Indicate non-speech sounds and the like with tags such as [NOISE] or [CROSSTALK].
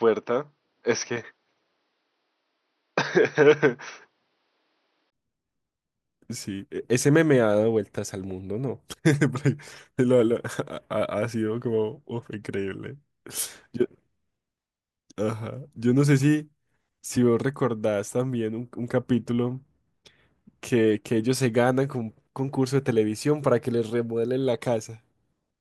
puerta. Es que. [LAUGHS] Sí, e- ese meme ha dado vueltas al mundo, ¿no? [LAUGHS] Porque lo- lo- ha, ha- ha sido como, uf, increíble. Yo, ajá. Yo no sé si, si vos recordás también un, un capítulo que, que ellos se ganan con un concurso de televisión para que les remodelen la casa.